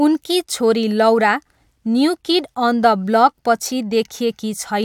उनकी छोरी Laura 'new kid on the block' पछि देखिएकी